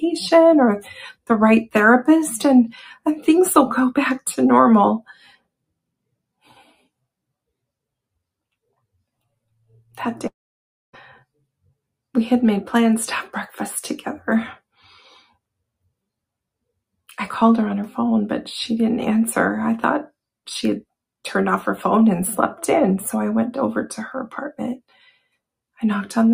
medication or the right therapist and, and things will go back to normal. That we had made plans to have breakfast together. I called her on her phone, but she didn't answer. I thought she had turned off her phone and slept in. So I went over to her apartment. I knocked on the